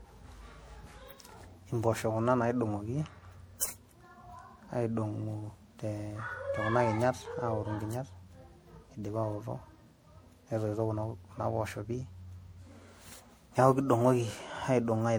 mpoosho kuna naidongoki aidongu te kuna kinyat aoru nkinyat idipa oto. Netoito kuna poosho pi , niaku kidongoki